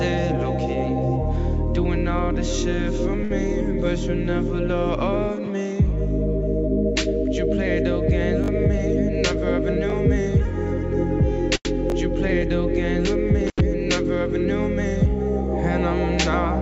stay low key. Doing all this shit for me. But you never loved me. But you played those games with me. Never ever knew me. But you played those games with me. Never ever knew me. And I'm not